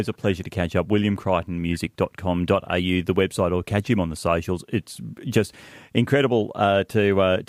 a pleasure to catch up. WilliamCrichtonmusic.com.au, the website, or catch him on the socials. It's just incredible uh, to uh, to